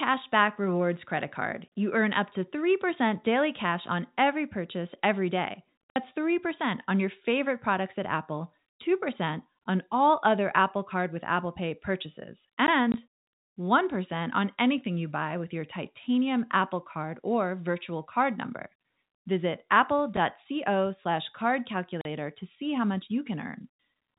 cash back rewards credit card. You earn up to 3% daily cash on every purchase every day. That's 3% on your favorite products at Apple, 2% on all other Apple Card with Apple Pay purchases, and 1% on anything you buy with your titanium Apple card or virtual card number. Visit apple.co slash card calculator to see how much you can earn.